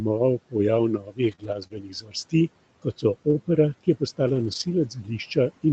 zaznamoval pojav novih glasbenih zvrsti, kot so opera, ki je postala nosilec blišča